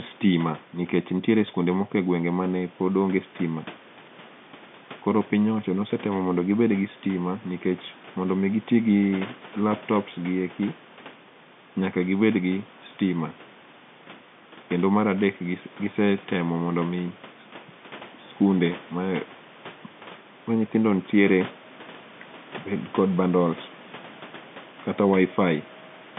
sitima nikech nitiere sikunde moko egwenge mapod neonge kod sitima. Koro piny owacho nosetemo mondo gibed kod sitima nikech mondo mi giti gi laptop gieki nyaka gibed kod stima. Kendo mar adel gisetemo mondo mi sikunde ma nyithindo nitiere obed kod bundles kata WiFi.